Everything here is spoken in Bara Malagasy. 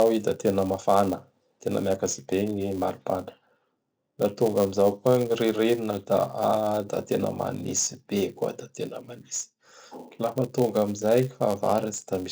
i da tena mafana, tena miakatsy be ny mari-pana. La tonga amzao koa gny ririnina da da tena manitsy be koa da tena manitsy. Lafa tonga amzay gny fahavaratsy da